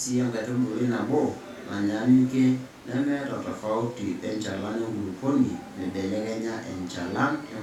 sii enkaitubului nabo naanyaanyuk nemeeta tofauti enchalan enkulupuoni meibelekenya enchalan